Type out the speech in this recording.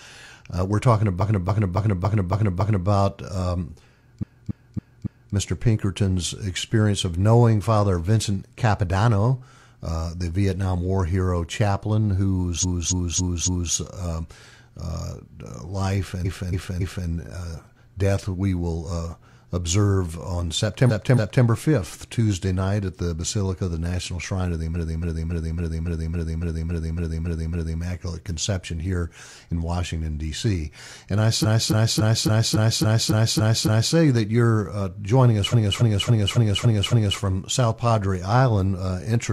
Uh, we're talking about um, Mr. Pinkerton's experience of knowing Father Vincent Capodanno, uh, the Vietnam War hero chaplain, whose uh, uh, life and uh, death we will observe on September 5th, Tuesday night, at the Basilica, the National Shrine of the Immaculate Conception here in Washington, D.C. And I say that you're uh, joining us from South Padre Island. Uh,